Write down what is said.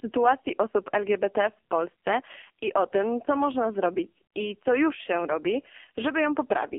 sytuacji osób LGBT w Polsce i o tym, co można zrobić i co już się robi, żeby ją poprawić.